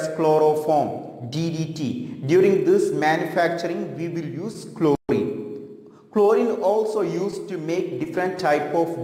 as chloroform DDT during this manufacturing we will use chlorine chlorine also used to make different type of